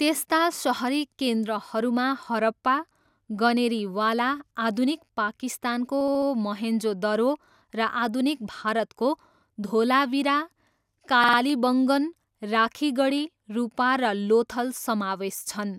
त्यस्ता सहरी केन्द्रहरूमा हरप्पा, गनेरीवाला, आधुनिक पाकिस्तानको मोहेन्जो दरो र आधुनिक भारतको धोलावीरा, कालिबङ्गन, राखिगढी, रुपार र लोथल समावेश छन्।